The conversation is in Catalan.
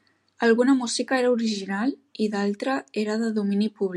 Alguna música era original i d'altra era de domini públic,